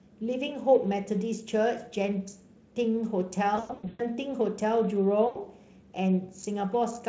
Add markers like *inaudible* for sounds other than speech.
Living Hope Methodist Church *unintelligible* Hotel Genting Hotel Jurong and Singapore